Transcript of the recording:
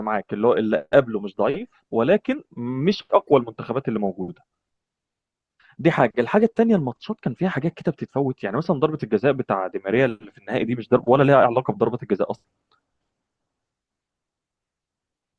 معاك اللي هو اللي قابله مش ضعيف ولكن مش اقوى المنتخبات اللي موجوده دي حاجه الحاجه التانيه الماتشات كان فيها حاجات كده بتتفوت يعني مثلا ضربه الجزاء بتاع دي ماريا اللي في النهائي دي مش ضرب ولا ليها علاقه بضربه الجزاء اصلا